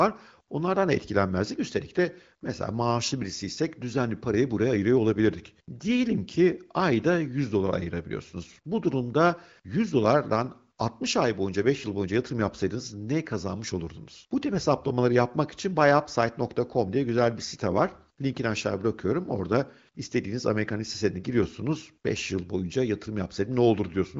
var. Onlardan etkilenmezdik. Üstelik de mesela maaşlı birisiysek düzenli parayı buraya ayırıyor olabilirdik. Diyelim ki ayda 100 dolar ayırabiliyorsunuz. Bu durumda 100 dolardan 60 ay boyunca 5 yıl boyunca yatırım yapsaydınız ne kazanmış olurdunuz? Bu tip hesaplamaları yapmak için buyupsite.com diye güzel bir site var. Linkini aşağı bırakıyorum. Orada İstediğiniz Amerikan hissesine giriyorsunuz. 5 yıl boyunca yatırım yapsaydım ne olur diyorsunuz.